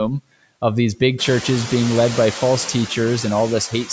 of these big churches being led by false teachers and all this hate